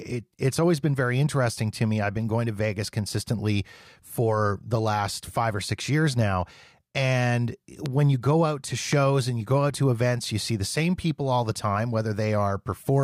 it, it's always been very interesting to me. I've been going to Vegas consistently for the last five or six years now, and when you go out to shows and you go out to events, you see the same people all the time, whether they are performing